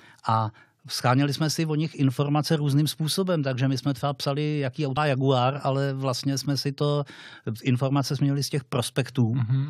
A Scháněli jsme si o nich informace různým způsobem, takže my jsme třeba psali, jaký auto dělá Jaguar, ale vlastně jsme si to, informace jsme měli z těch prospektů, mm-hmm.